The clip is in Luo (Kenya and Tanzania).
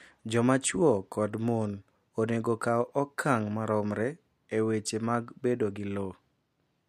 Jomachuwo kod mon onego okaw okang’ maromre e weche mag bedo gi lowo.